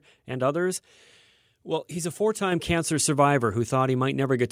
and others? Well, he's a four time cancer survivor who thought he might never get